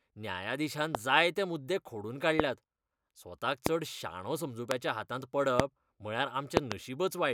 न्यायाधीशान जायते मुद्दे खोडून काडल्यात. स्वताक चड शाणो समजूप्याच्या हातांत पडप म्हळ्यार आमचें नशीबच वायट.